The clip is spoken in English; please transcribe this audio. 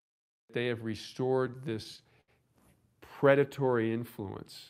They have restored this predatory influence